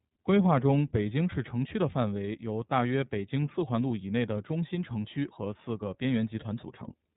规划中北京市城区的范围由大约北京四环路以内的中心城区和十个边缘集团组成。